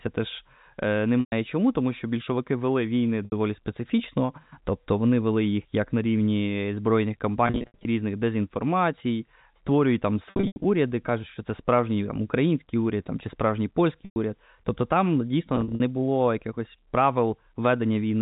теж е, немає чому, тому що більшовики вели війни доволі специфічно, тобто вони вели їх як на рівні збройних кампаній, так і різних дезінформацій, створюють там свої уряди, кажуть, що це справжній там український уряд там чи справжній польський уряд. Тобто, там дійсно не було якихось правил ведення війни